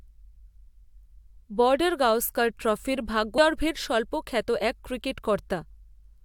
বর্ডারগাওস্কর ট্রফির ভাগ্য বিদর্ভের স্বল্পখ্যাত এক ক্রিকেট কর্তা